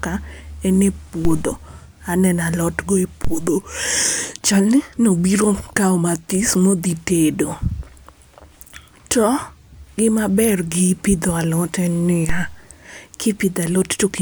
ka enie puodho. Aneno alotgo epuodho chalni nobiro kawo mathis modhi tedo. To gima ber gi pidho alot en nia, kipidho alot to ok